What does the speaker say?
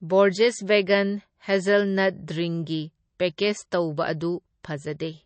Borges vegan hazelnut ꯗ꯭ꯔꯤꯡꯒꯤ package ꯇꯧꯕ ꯑꯗꯨ ꯐꯖꯗꯦ꯫